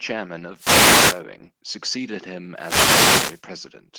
chairman of British Rowing, succeeded him as Honorary President.